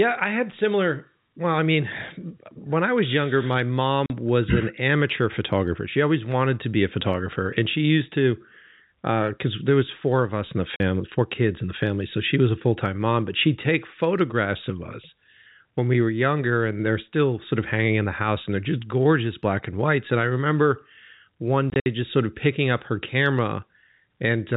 Yeah, I had similar. Well, I mean, when I was younger, my mom was an amateur photographer. She always wanted to be a photographer, and she used to because uh, there was four of us in the family, four kids in the family, so she was a full time mom. But she'd take photographs of us when we were younger and they're still sort of hanging in the house and they're just gorgeous black and whites. And I remember one day just sort of picking up her camera and